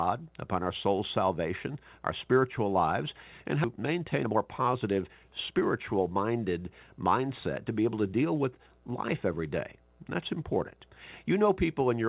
God, upon our soul's salvation, our spiritual lives, and maintain a more positive spiritual minded mindset to be able to deal with life every day. That's important. You know people in your